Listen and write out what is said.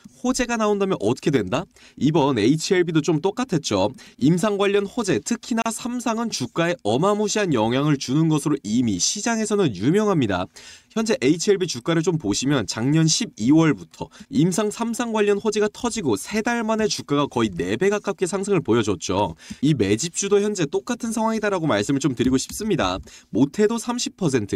호재가 나온다면 어떻게 된다? 이번 HLB도 좀 똑같았죠. 임상 관련 호재 특히나 3상은 주가에 어마무시한 영향을 주는 것으로 이미 시장에서는 유명합니다. 현재 HLB 주가를 좀 보시면 작년 12월부터 임상 3상 관련 호재가 터지고 3달 만에 주가가 거의 4배 가깝게 상승을 보여줬죠. 이 매집주도 현재 똑같은 상황이다라고 말씀을 좀 드리고 싶습니다. 못해도 30%